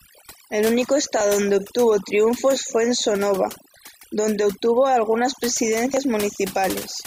El único estado donde obtuvo triunfos fue en Sonora, donde obtuvo algunas Presidencias Municipales.